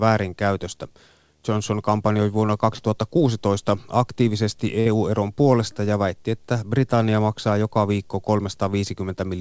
väärinkäytöstä. Johnson kampanjoi vuonna 2016 aktiivisesti EU-eron puolesta ja väitti, että Britannia maksaa joka viikko 350